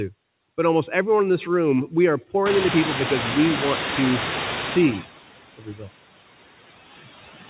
do, but almost everyone in this room, we are pouring into people because we want to see the results.